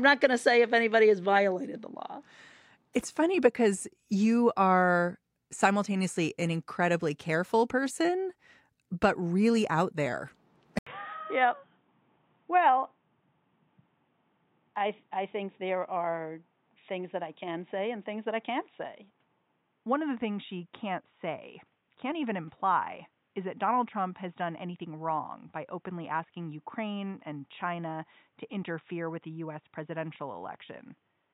not going to say if anybody has violated the law. It's funny because you are simultaneously an incredibly careful person, but really out there. yep. Well, I, I think there are things that I can say and things that I can't say. One of the things she can't say, can't even imply, is that Donald Trump has done anything wrong by openly asking Ukraine and China to interfere with the U.S. presidential election.